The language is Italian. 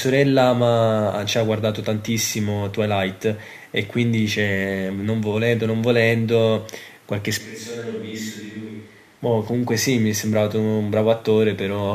sorella ama- ci ha guardato tantissimo Twilight e quindi cioè, non volendo, non volendo, qualche spezzone l'ho visto di lui. Boh, comunque sì, mi è sembrato un bravo attore, però